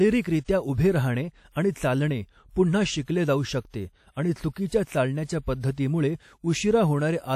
शारीरिकरित्या उभे राहणे आणि चालणे पुन्हा शिकले जाऊ शकते आणि चुकीच्या चालण्याच्या पद्धतीमुळे उशीरा होणारे